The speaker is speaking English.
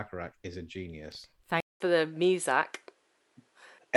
Bacharach is a genius. Thanks for the music.